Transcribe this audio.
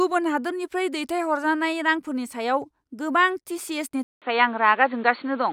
गुबुन हादोरनिफ्राय दैथायहरजानाय रांफोरनि सायाव गोबां टि.सि.एस.नि थाखाय आं रागा जोंगासिनो दं।